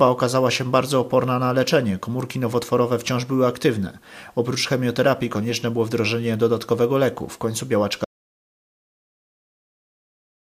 okazała się bardzo oporna na leczenie, komórki nowotworowe wciąż były aktywne. Oprócz chemioterapii konieczne było wdrożenie dodatkowego leku. W końcu białaczka zdecydowali,